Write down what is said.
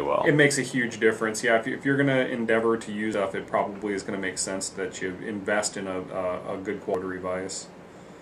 well. It makes a huge difference. Yeah, if, you, if you're going to endeavor to use stuff, it probably is going to make sense that you invest in a, a, a good quality rotary vise.